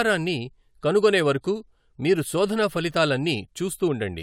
వ్యాపారాన్ని కనుగొనే వరకు మీరు శోధన ఫలితాలన్నీ చూస్తూ ఉండండి.